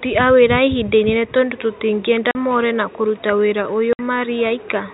a wĩra a ihinda inene tondũ tũtingĩenda moore na kũruta wĩra ũyũ marĩaika."